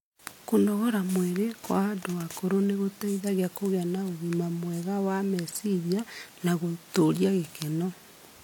Kũnogora mwĩrĩ kwa andũ akũrũ nĩ gũteithagia kũgĩa na ũgima mwega wa meciria na gũtũũria gĩkeno.